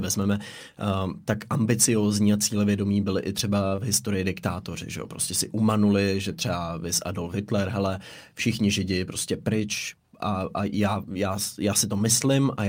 vezmeme, uh, tak ambiciozní a cílevědomí byly i třeba v historii diktátoři, že jo, prostě si umanuli, že třeba vys Adolf Hitler, hele, všichni židi prostě pryč, a, a já, já, já si to myslím a